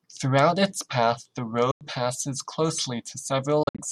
Throughout its path, the road passes closely to several existing